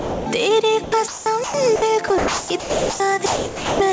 तेरी कसम बिल्कुल सीधी सादी मैं